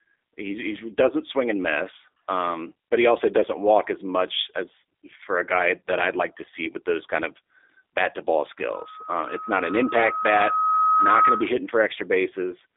He, he doesn't swing and miss, um, but he also doesn't walk as much as for a guy that I'd like to see with those kind of bat to ball skills. Uh, it's not an impact bat, not going to be hitting for extra bases.